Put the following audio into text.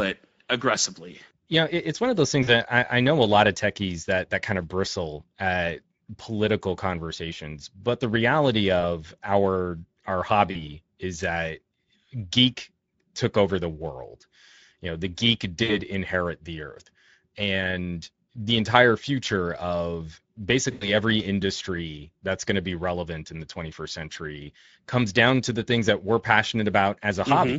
it aggressively? You know, it, it's one of those things that I, I, know a lot of techies that that kind of bristle at political conversations, but the reality of our our hobby is that geek took over the world. You know, the geek did inherit the earth. And the entire future of basically every industry that's going to be relevant in the 21st century comes down to the things that we're passionate about as a mm-hmm. hobby